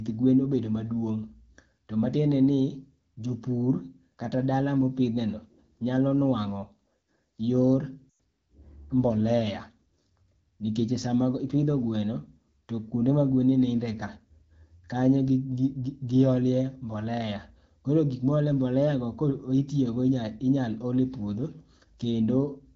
gwen obed ma duong ma tiende ni jopur kata dala ma opidhe no nyalo nwango yor mbolea nikech sa ma ipidho gweno to kuonde ma gwen ninde ka kanyo gi ole mbolea. Koro gik ma oole mbolea go inya lee pudho kendo